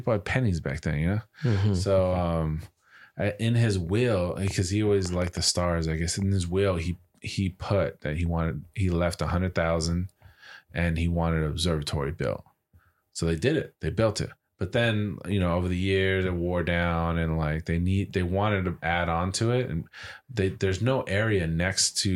had pennies back then, you know? Mm-hmm. So um, in his will, because he always liked the stars, I guess, in his will, he he put that he wanted, he left a hundred thousand and he wanted an observatory built. So they did it, they built it. But then, you know, over the years it wore down and like they need they wanted to add on to it and they, there's no area next to